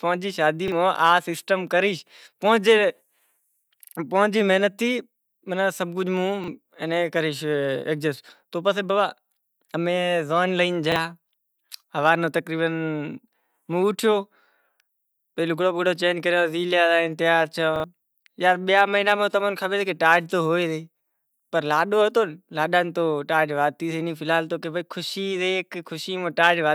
پانجی شادی ماں آ سسٹم کریش پانجی محنت تھی سبھ کجھ موں اینے کریش ایڈجسٹ پسے بابا امیں جان لے گیا لگڑا چینج کریا پنڑ لاڈاں ناں ٹارچ ہوتی نہیں بابا خوشی